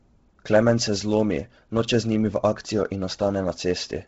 Klemen se zlomi, noče z njimi v akcijo in ostane na cesti.